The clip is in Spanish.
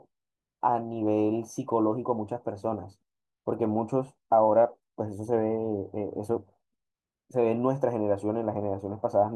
a nivel psicológico a muchas personas, porque muchos ahora, pues eso se ve, eh, eso se ve en nuestra generación, en las generaciones pasadas